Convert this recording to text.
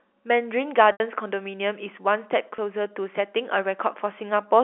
Mandarin Gardens condominium is one step closer to setting a record for Singapore's